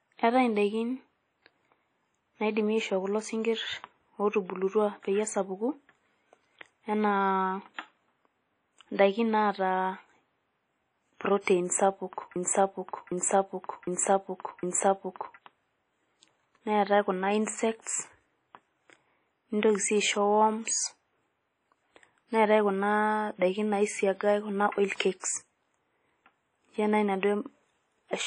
Eetae indaikin naidimi aishoo kulo sinkir otubulutua peyie esapuku enaa ndaikin naata proteins sapuk netae kuna insects nintoki si aisho worms neetae kuna daikin naisigae kuna oil cakes ninche naji nanu aidim